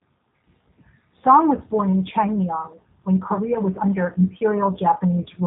Song was born in Changnyeong when Korea was under Imperial Japanese